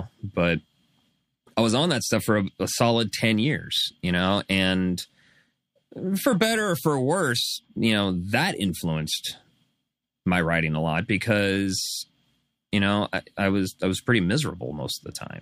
But I was on that stuff for a, a solid 10 years, you know, and for better or for worse, you know, that influenced my writing a lot because, you know, I, I was I was pretty miserable most of the time,